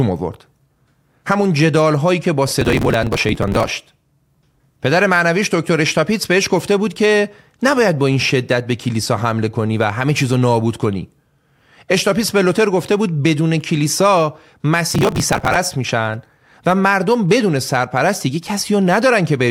آورد همون جدال هایی که با صدای بلند با شیطان داشت پدر معنویش دکتر اشتاپیتس بهش گفته بود که نباید با این شدت به کلیسا حمله کنی و همه چیزو نابود کنی اشتاپیتس به لوتر گفته بود بدون کلیسا مسیحی ها بی سرپرست میشن و مردم بدون سرپرست دیگه کسی رو ندارن که